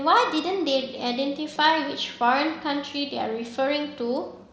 why didn't they identify which foreign country they're referring to